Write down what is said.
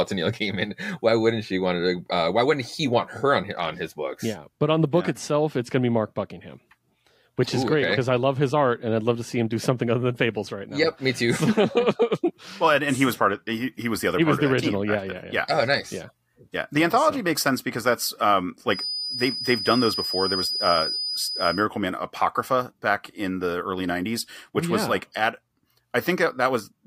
to Neil Gaiman. Why wouldn't she want to? Uh, why wouldn't he want her on on his books? Yeah, but on the book yeah. itself, it's gonna be Mark Buckingham which is Ooh, great okay. because I love his art and I'd love to see him do something other than Fables right now. Yep, me too. well, and, and, he was part of he, he was the other. He was the original. Team, yeah, yeah, yeah, yeah, Oh, nice. Yeah, yeah. The anthology so. makes sense because that's um like they they've done those before. There was uh, uh, Miracle Man Apocrypha back in the early '90s, which yeah. was like at I think that, that was